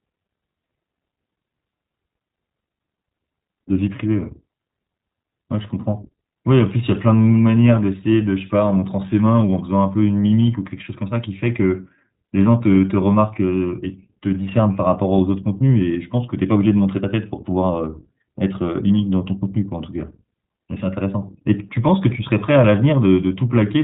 de vie privée, ouais. Ouais, je comprends. Oui, en plus, il y a plein de manières d'essayer de, je sais pas, en montrant ses mains ou en faisant un peu une mimique ou quelque chose comme ça qui fait que les gens te, te remarquent euh, et te discernent par rapport aux autres contenus. Et je pense que t'es pas obligé de montrer ta tête pour pouvoir euh, être euh, unique dans ton contenu, quoi, en tout cas. Mais c'est intéressant. Et tu tu penses que tu serais prêt à l'avenir de, de tout plaquer